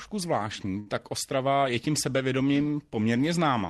trošku zvláštní, tak Ostrava je tím sebevědomím poměrně známá,